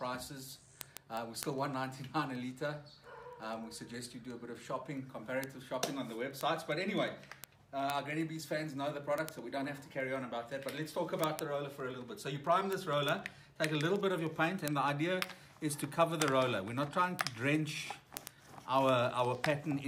prices. Uh, we're still 1.99 a liter. Um, we suggest you do a bit of shopping, comparative shopping on the websites. But anyway, uh, our Granny B's fans know the product, so we don't have to carry on about that. But let's talk about the roller for a little bit. So you prime this roller, take a little bit of your paint, and the idea is to cover the roller. We're not trying to drench our, our pattern